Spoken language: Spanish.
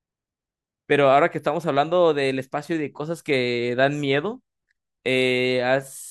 Pero ahora que estamos hablando del espacio y de cosas que dan miedo, eh, has-